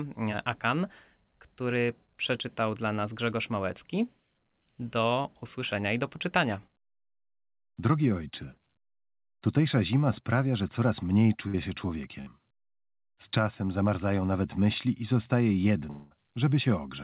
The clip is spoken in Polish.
Akan który przeczytał dla nas Grzegorz Małecki. Do usłyszenia i do poczytania. Drogi ojcze, tutejsza zima sprawia, że coraz mniej czuję się człowiekiem. Z czasem zamarzają nawet myśli i zostaje jedna, żeby się